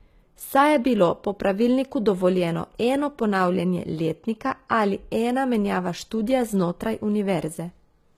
Saj je bilo po pravilniku dovoljeno eno ponavljanje letnika ali ena menjava študija znotraj univerze.